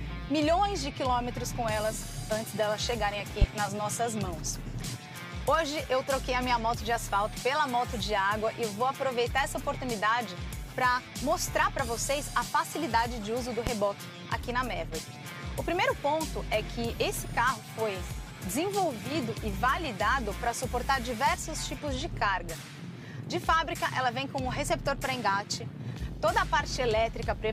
milhões de quilômetros com elas antes delas chegarem aqui nas nossas mãos. Hoje eu troquei a minha moto de asfalto pela moto de água e vou aproveitar essa oportunidade para mostrar para vocês a facilidade de uso do reboque aqui na Maverick. O primeiro ponto é que esse carro foi desenvolvido e validado para suportar diversos tipos de carga. De fábrica, ela vem com um receptor para engate, toda a parte elétrica